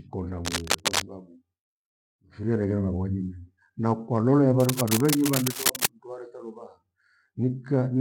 mwiri kwa thababu mfiri hareghira mauaji mengi na ukwalolea vandu, vandu vengi vandelwaa mndwa reta luphaha. Nika-